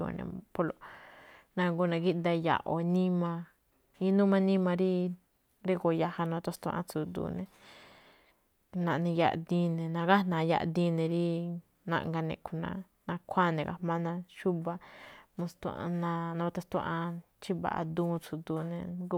ne̱, mo̱ꞌpholóꞌ. Nagoo na̱gíꞌda ya̱ꞌo̱, níma, inúu máꞌ níma rí drígo̱o̱ yaja, natastuaꞌán tsu̱du̱u̱ ne̱. Naꞌne yaꞌdiin ne̱, nagájna̱a̱ yaꞌdiin ne̱ rí naꞌgane̱. A̱ꞌkhue̱n nakhuáa ne̱ ga̱jma̱á ne̱ ná xúba̱, natastuaꞌan chímbaꞌa duun tsu̱du̱u̱ ne̱, jngó